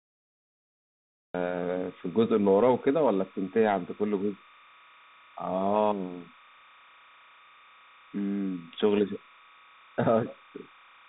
في الجزء اللي وراه وكده ولا بتنتهي عند كل جزء اه امم شغل ش-